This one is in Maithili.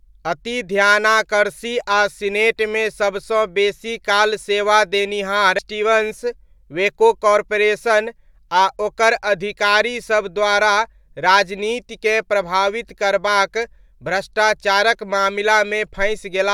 अति ध्यानाकर्षी आ सीनेटमे सबसँ बेसी काल सेवा देनिहार स्टीवन्स, वेको कॉर्पोरेशन आ ओकर अधिकारीसब द्वारा राजनीतिकेँ प्रभावित करबाक भ्रष्टाचारक मामिलामे फँसि गेलाह।